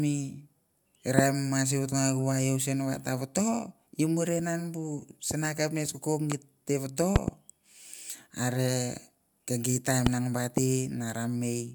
simi ra ian eh mama iau ah ta vato imuri nan bu sava kepnits kukuk gite vato are gi taim ngan ba na ranamei